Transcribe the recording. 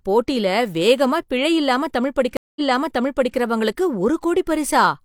போட்டில வேகமா பிழை இல்லாம தமிழ் படிக்கறவங்களுக்கு ஒரு கோடி பரிசா!